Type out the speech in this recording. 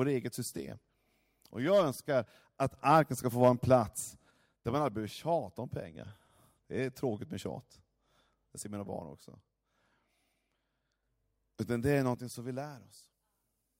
eget system. Och Jag önskar att arken ska få vara en plats där man aldrig behöver tjata om pengar. Det är tråkigt med tjat. Det ser mina barn också. Utan det är någonting som vi lär oss.